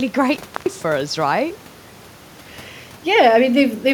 great for us, right? Yeah, I mean they've